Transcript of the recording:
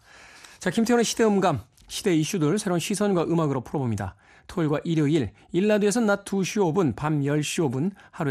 자, 김태현의 시대음감, 시대 이슈들 새로운 시선과 음악으로 풀어봅니다. 토요일과 일요일, 일라디에서는낮 2시 5분, 밤 10시 5분 하루에